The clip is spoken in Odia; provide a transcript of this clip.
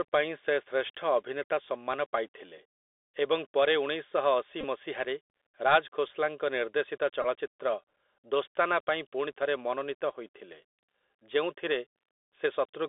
ପାଇଁ ସେ ଶ୍ରେଷ୍ଠ ଅଭିନେତା ସମ୍ମାନ ପାଇଥିଲେ ଏବଂ ପରେ ଉଣେଇଶ ଶହ ଅଶୀ ମସିହାରେ ରାଜ୍ ଖୋସ୍‌ଲାଙ୍କ ନିର୍ଦ୍ଦେଶିତ ଚଳଚ୍ଚିତ୍ର 'ଦୋସ୍ତାନା' ପାଇଁ ପୁଣିଥରେ ମନୋନୀତ ହୋଇଥିଲେ, ଯେଉଁଥିରେ ସେ ଶତ୍ରୁଘ୍ନ